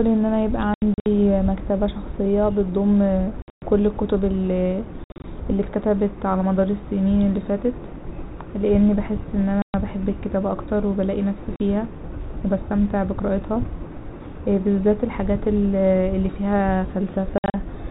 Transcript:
ان انا يبقى عندي مكتبة شخصية بتضم كل كتب ال- اللي اتكتبت على مدار السنين اللي فاتت لأن بحس ان انا بحب الكتابة اكتر وبلاقي نفسي فيها وبستمتع بقراءتها بالذات الحاجات ال- اللي فيها فلسفة